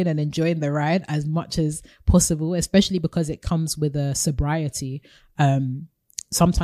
and enjoying the ride as much as possible, especially because it comes with a sobriety. Um, sometimes